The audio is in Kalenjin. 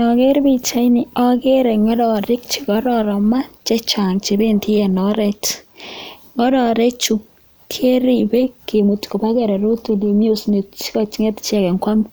Ageree ngororek chekararanen neeaa chepemdati Eng